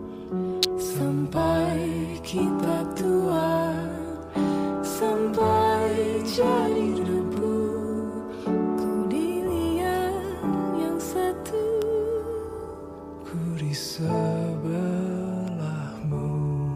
Sampai kita tua shining.